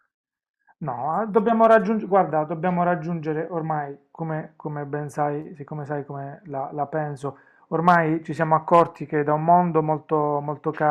No, dobbiamo raggiungere, guarda, dobbiamo raggiungere ormai, come, come ben sai, siccome sai come la, la penso, ormai ci siamo accorti che da un mondo molto, molto